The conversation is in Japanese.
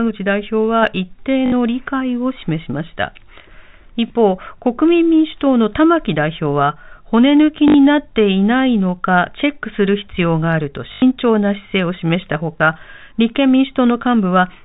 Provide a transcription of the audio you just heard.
口代表は一定の理解を示しました。一方、国民民主党の玉木代表は、骨抜きになっていないのかチェックする必要があると慎重な姿勢を示したほか、立憲民主党の幹部は